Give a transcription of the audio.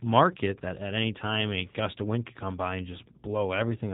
market that at any time a gust of wind could come by and just blow everything